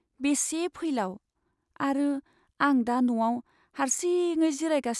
बेसे फैलाव आरो आं दा न'आव हारसिङै जिरायगासिनो